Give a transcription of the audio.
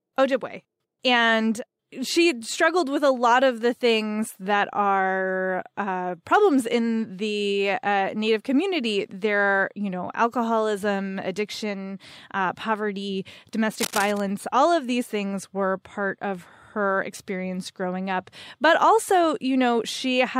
Ojibwe. And she struggled with a lot of the things that are uh, problems in the uh, Native community. There are, you know, alcoholism, addiction, uh, poverty, domestic violence. All of these things were part of her experience growing up. But also, you know, she had